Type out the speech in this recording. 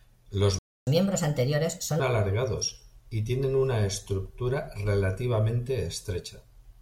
Los miembros anteriores son alargados y tienen una estructura relativamente estrecha.